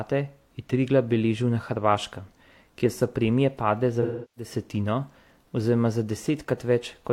je Triglav beležil na Hrvaškem, kjer so premije padle za desetino oziroma za desetkrat več,